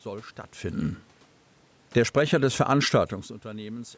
soll stattfinden. Der Sprecher des Veranstaltungsunternehmens